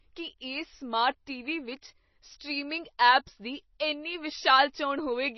ਕੀ ਇਸ smart TV ਵਿੱਚ streaming apps ਦੀ ਇੰਨੀ ਵਿਸ਼ਾਲ ਚੋਣ ਹੋਵੇਗੀ!